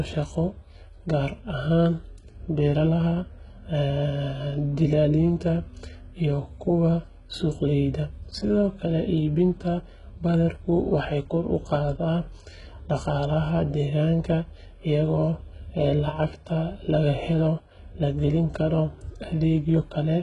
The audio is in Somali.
shaqo, gaar ahaan beeralayda, dilaaliinta, iyo kuwa suuqgeeya. Sidoo kale, iibinta badarku waxay kor u qaadaa dhaqaalaha deegaanka, iyadoo lacagta laga helo la gelin karo adeegyo kale